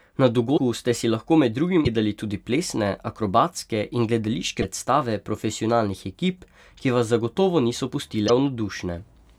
Na dogodku ste si lahko med drugim ogledali tudi plesne, akrobatske in gledališke predstave profesionalnih ekip, ki vas zagotovo niso pustile ravnodušne.